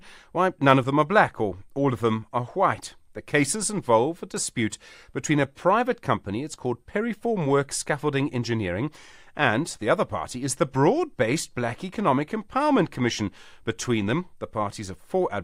why none of them are black or all of them are white. The cases involve a dispute between a private company, it's called Peri Formwork Scaffolding Engineering, and the other party is the broad based Black Economic Empowerment Commission. Between them, the parties have four